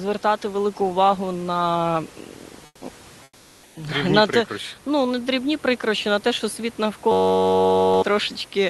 звертати велику увагу на. Дрібні на те, ну не дрібні прикрощі, на те, що світ навколо трошечки,